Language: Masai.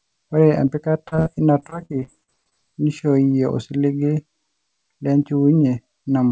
ore empikata ina toki nishooyie osiligi le nchiunye